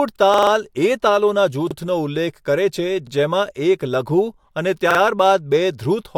તાલ એ તાલોના જૂથનો ઉલ્લેખ કરે છે જેમાં એક લઘુ અને ત્યારબાદ બે ધૃત